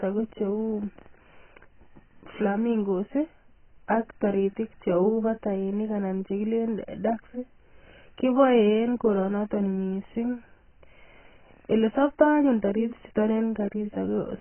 ko cheu flamingos ak toritik cheuu batainik anan chekileen ducks kiboee en koronotok mising elesobtoo anyun toritichuton en Garisa